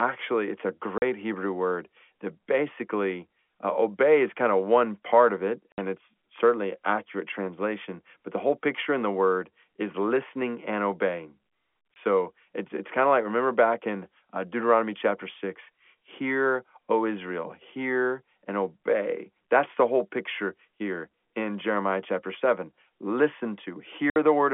actually it's a great Hebrew word that basically uh, obey is kind of one part of it, and it's certainly accurate translation. But the whole picture in the word is listening and obeying. So it's it's kind of like remember back in uh, Deuteronomy chapter six, hear, O Israel, hear and obey. That's the whole picture here in Jeremiah chapter 7. Listen to, hear the word